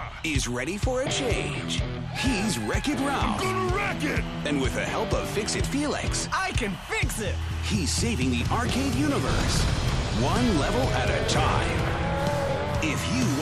is ready for a change. He's Wreck-It Ralph. I'm gonna wreck it! And with the help of Fix-It Felix... I can fix it! He's saving the arcade universe, one level at a time. If you